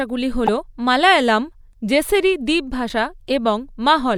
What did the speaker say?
ভাষাগুলি হল মালায়লাম, জেসেরি দ্বীপ ভাষা এবং মাহল।